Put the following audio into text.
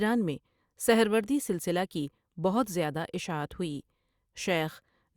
ایران میں سہروردی سلسلہ کی بہت زیادہ اِشاعت ہوئی شیخ